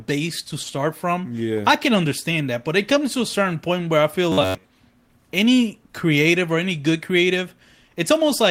base to start from. Yeah. I can understand that, but it comes to a certain point where I feel like any creative or any good creative, it's almost